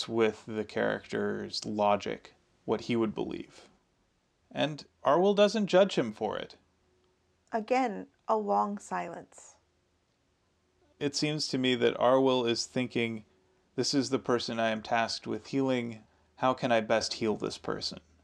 with the character's logic, what he would believe. And Arwyl doesn't judge him for it. Again, a long silence. It seems to me that Arwyl is thinking, this is the person I am tasked with healing. How can I best heal this person?